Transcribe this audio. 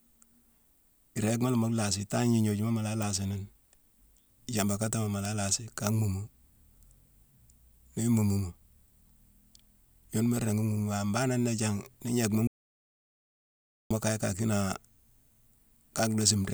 iréégma mu laasi itangne ignojuma mu la laasini: ijambakatan mu la laasi ka mhumu. Ni yune mu mumu, yune mu ringi mhumu. Ma mbaanangh jan: ni gnagma mu kaye kaa kiinaa, kaa laasime